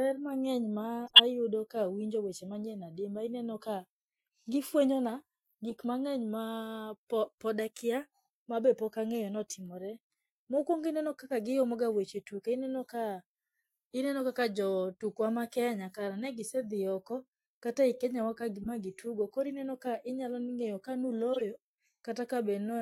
Ber mang'eny ma ayudo ka awinjo weche manyien adimba inenoka , gifwenyona gikmang'eny ma podakia mabe pokangeyo ni otimore, mokwongo inenokaka giomoga weche tuke inenoka, inenokaka jotukwa ma kenya kara negisedhii oko kata e kenyawaka ma gitugo koro inenoka inyalong'eyo ka nuloyo kata ka be